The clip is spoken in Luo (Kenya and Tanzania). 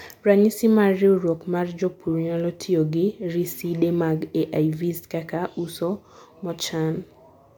ranyisi mar riwruok mar jopur nyalo tiyo gi riside mag AIVs kaka uso mochan